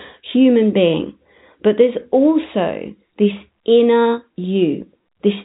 human being. But there's also this inner you, this